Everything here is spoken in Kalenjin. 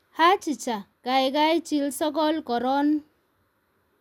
Achicha, gaigai chil sogol koron